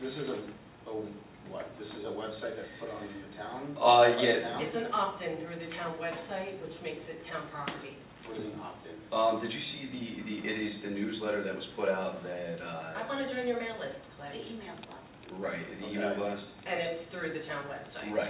this is a, a what? This is a website that's put on the town? Uh, yeah. Town? It's an opt-in through the town website, which makes it town property. What is an opt-in? Um, did you see the, the, it is the newsletter that was put out that, uh, I want to join your mail list, The email Right, the email blast? And it's through the town website. Right.